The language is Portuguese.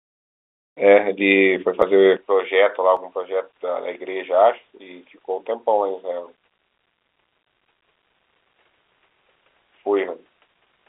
É, ele foi fazer projeto lá, algum projeto da, da igreja, acho, e ficou um tempão lá em Israel. Fui, velho.